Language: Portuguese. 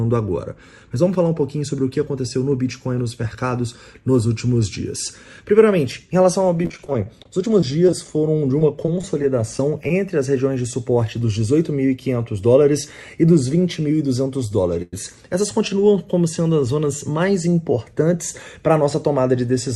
agora. Mas vamos falar um pouquinho sobre o que aconteceu no Bitcoin nos mercados nos últimos dias. Primeiramente, em relação ao Bitcoin, os últimos dias foram de uma consolidação entre as regiões de suporte dos 18.500 dólares e dos 20.200 dólares. Essas continuam como sendo as zonas mais importantes para a nossa tomada de decisão.